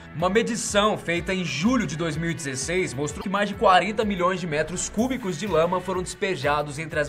Uma medição feita em julho de 2016 mostrou que mais de 40 milhões de metros cúbicos de lama foram despejados entre as